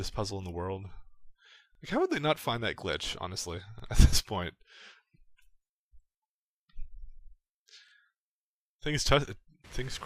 puzzle in the world. Like, how would they not find that glitch, honestly, at this point? Thing is, Things